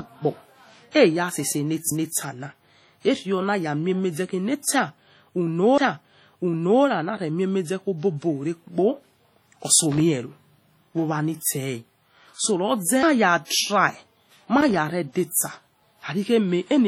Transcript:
wagbo aiya itsese na'sana waya mai maze ulorira nare mai maze obobo rera kpo orso urie owa nise so roze mal ya tay monya re de'sa, elemoraya